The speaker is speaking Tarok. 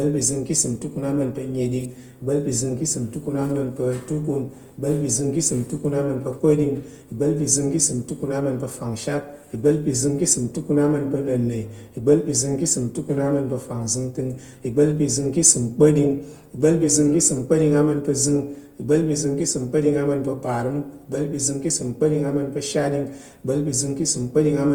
pa̱ ìzəng ka̱ səm tukun aman pa̱ neɗing, igba̱l pa̱ ìzəng ka̱ səm tukun aman pa̱ tukun, igba̱l pa̱ ìzəng ka̱ səm tukun aman pa̱ kpa̱ɗing, igba̱l pa̱ ìzəng ka̱ səm tukun aman pa̱ fangshat. igba̱l pa̱ ìzəng ka̱ səm tukun aman pa̱ na̱nne, igba̱l pa̱ ìzəng ka̱ səm tukun aman pa̱ fangzəngtəng, igba̱l pa̱ ìzəng ka̱ isəm kpa̱ɗing. igba̱l pa̱ ìzəng ka̱ isəm kpa̱ɗing ama̱n zəng, igba̱l pa̱ ìzəng ka̱ isəm kpa̱ɗing ama̱n pa̱ parəm, igba̱l pa̱ ìzəng ka̱ isəm kpa̱ɗing ama̱n pa̱ shatɗing, igba̱l ka̱ isəm kpa̱ɗing ama̱n